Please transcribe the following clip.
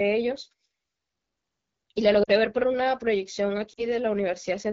ellos y la logré ver por una proyección aquí la Universidad